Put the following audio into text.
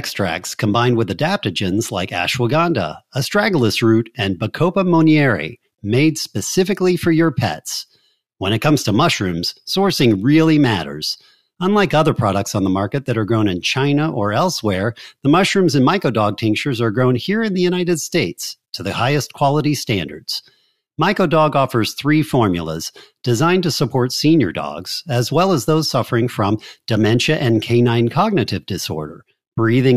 extracts combined with adaptogens like ashwagandha, astragalus root, and Bacopa monnieri, made specifically for your pets. When it comes to mushrooms, sourcing really matters. Unlike other products on the market that are grown in China or elsewhere, the mushrooms in Mycodog tinctures are grown here in the United States to the highest quality standards. MycoDog offers three formulas designed to support senior dogs, as well as those suffering from dementia and canine cognitive disorder, breathing